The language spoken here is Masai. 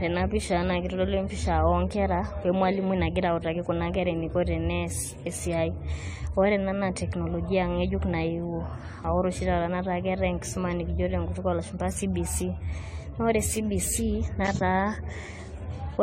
ena pisha naa keitodolu empisah oo nkera o emalimui nagira autaki kunakera eniko teneas esiai. Ore ena naa teknolojia ng`ejuk nayewuo. Aah ore oshi taata netaa keetae enkisuma nikijo tenkutuk oo lashumpa C.B.C. Naa ore c.b.c netaa